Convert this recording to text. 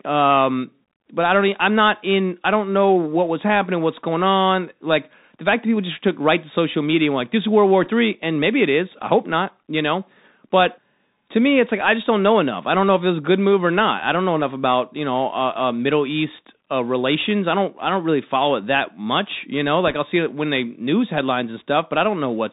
Um, but I don't. I'm not in. I don't know what was happening, what's going on. Like the fact that people just took right to social media and were like, "This is World War III," and maybe it is. I hope not. You know, but to me, it's like I just don't know enough. I don't know if it was a good move or not. I don't know enough about you know uh, uh, Middle East uh, relations. I don't I don't really follow it that much. You know, like I'll see it when they news headlines and stuff, but I don't know what's